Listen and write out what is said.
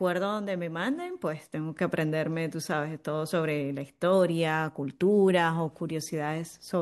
acuerdo a donde me manden, pues tengo que aprenderme, tú sabes, todo sobre la historia, culturas o curiosidades sobre